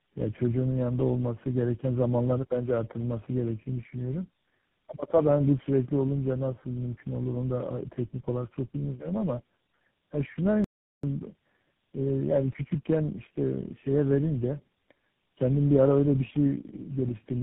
ya çocuğunun yanında olması gereken zamanları bence artırılması gerektiğini düşünüyorum. Ama tabii hani bu sürekli olunca nasıl mümkün olur onu da teknik olarak çok bilmiyorum ama ya şuna inanıyorum. e, yani küçükken işte şeye verince kendim bir ara öyle bir şey geliştirmiştim.